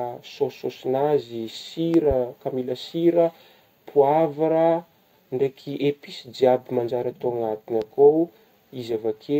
sôsisôsin'azy sira ka mila sira ,poivra ndraiky episy jiaby manjary atao anatigny ao koa ,izy avy eo